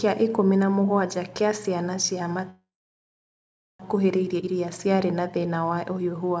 kĩa ikũmi na mũgwanja kĩa ciana cia matũra makuhĩrĩirie iria ciarĩ na thĩna wa ũhiũhũ wa